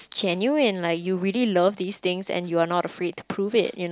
genuine like you really love these things and you are not afraid to prove it you know